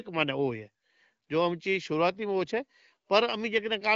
او اہے، پر امیں جے